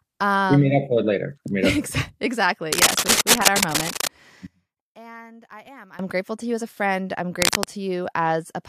Um, we meet up later. Up. exactly. Yes. We, we had our moment. Mm-hmm. And I am. I'm grateful to you as a friend. I'm grateful to you as a